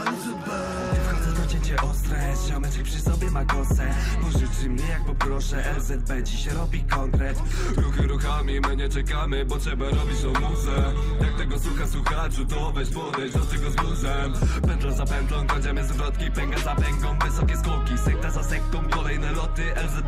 LZB Wchodzę do cięcie ostre, ziomeczek przy sobie ma kosę Pożyczy mnie jak poproszę, LZB dziś robi konkret Ruchy ruchami, my nie czekamy, bo trzeba robić o muzę Jak tego słucha słuchaczu, to weź podejść do tego z bluzem. Pętlą za pętlą, kładziemy zwrotki, pęga za pęgą, wysokie skoki Sekta za sektą, kolejne loty, LZB